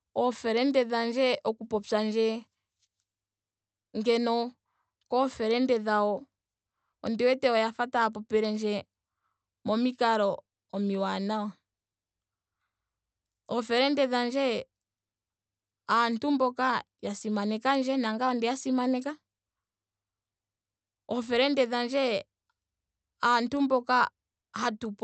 oofelende dhandje oku popya ndje ngeno koofelende dhawo ondi wete oya fa taya popilendje momikalo omiwanawa. Oofelende dhandje aantu mboka ya simanekandje. nangame ondeya simaneka. oofelende dhandje aantu mboka hatu